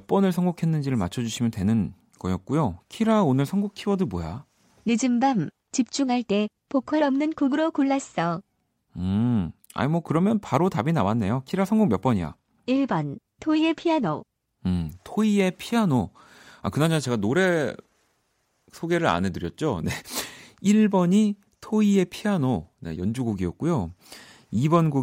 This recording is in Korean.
번을 선곡했는지를 맞춰주시면 되는 거였고요. 키라 오늘 선곡 키워드 뭐야? 늦은 밤 집중할 때 보컬 없는 곡으로 골랐어. 음, 아니 뭐 그러면 바로 답이 나왔네요. 키라 선곡 몇 번이야? 1번 토이의 피아노 음, 토이의 피아노. 아, 그나저나 제가 노래 소개를 안 해드렸죠. 네. 1번이 토이의 피아노. 네, 연주곡이었고요. 2번